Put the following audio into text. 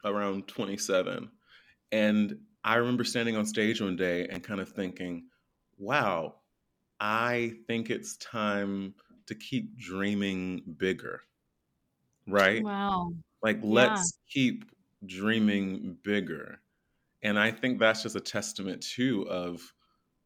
around 27, and I remember standing on stage one day and kind of thinking, "Wow, I think it's time to keep dreaming bigger. Right? Wow. Like, let's keep dreaming bigger. And I think that's just a testament, too, of